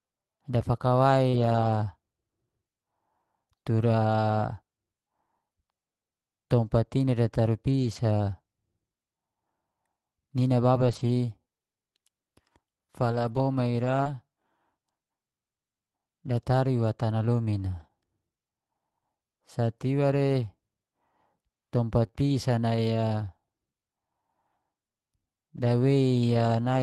dafakawai tura tompat i dataru nai pis a nina n=baba si falaboma ira dataru bo tanah lomin a sat iwa re tompat pis a nai a dawei ya nai